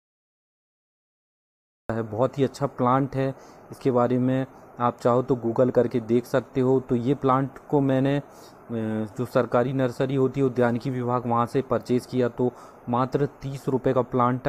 है बहुत ही अच्छा प्लांट है इसके बारे में आप चाहो तो गूगल करके देख सकते हो तो ये प्लांट को मैंने जो सरकारी नर्सरी होती है उद्यानिकी विभाग वहाँ से परचेज़ किया तो मात्र तीस रुपये का प्लांट